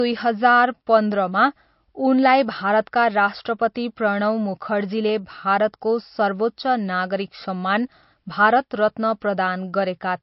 दुई हजार पन्ध्रमा, उनलाई भारतका राष्ट्रपति प्रणव मुखर्जीले भारतको सर्वोच्च नागरिक सम्मान भारत रत्न प्रदान गरेका